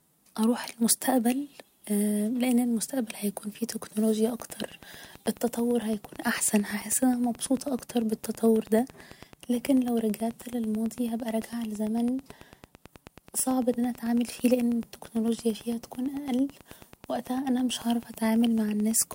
أروح المستقبل لان المستقبل هيكون فيه تكنولوجيا اكتر التطور هيكون احسن هحس ان أنا مبسوطة اكتر بالتطور ده لكن لو رجعت للماضي هبقى راجعة لزمن صعب ان أنا أتعامل فيه لان التكنولوجيا فيه هتكون اقل وقتها أنا مش هعرف أتعامل مع الناس